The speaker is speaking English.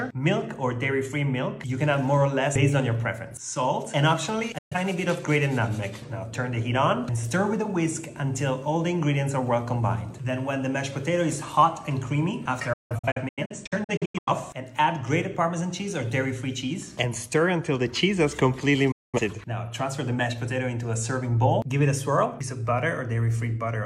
milk or dairy-free milk, milk. You can add more or less based on your preference. Salt, and optionally a tiny bit of grated nutmeg. Now turn the heat on and stir with a whisk until all the ingredients are well combined. Then when the mashed potato is hot and creamy, after about 5 minutes, turn the heat off and add grated parmesan cheese or dairy-free cheese and stir until the cheese has completely melted. Now transfer the mashed potato into a serving bowl, give it a swirl, piece of butter or dairy-free butter